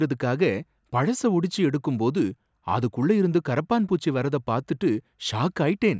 செய்றதுக்காக பழச ஒடிச்சு எடுக்கும்போது அதுக்குள்ள இருந்து கரப்பான் பூச்சி வரத பாத்துட்டு ஷாக் ஆயிட்டேன்.